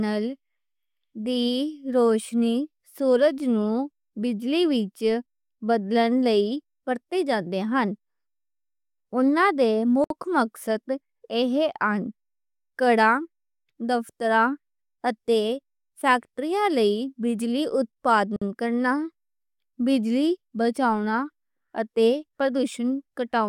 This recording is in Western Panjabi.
سورج دی روشنی نوں بجلی وچ بدلਣ لئی ورتے جاندے ہن۔ انہاں دے مک مقصد یہ آن۔ گھراں، دفتراں اتے فیکٹریاں لئی بجلی اُتپادن کرنا، بجلی بچاؤنا اتے پردوشن گھٹاؤنا۔